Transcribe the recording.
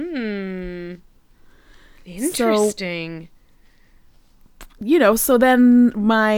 Hmm. Interesting. So, you know, so then my